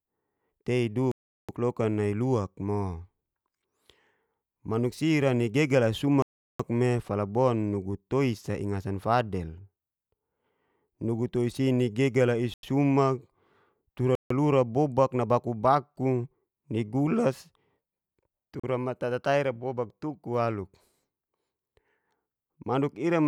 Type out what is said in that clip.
tei duk loka nai luak mo, manuk si'ra ni gagala sumak me nugu toi s ningsan fadel, nugu toi si ni gegal'a isumak tura lura bobak nabaku- baku ni gulas tura ma'ta tataira bobak tuku walu. manuka